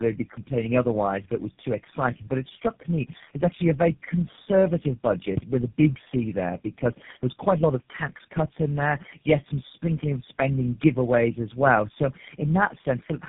they'd be complaining otherwise if it was too exciting, but it struck me as actually a very conservative budget with a big C there because there was quite a lot of tax cuts in there, yet some sprinkling of spending giveaways as well. So, in that sense, Philip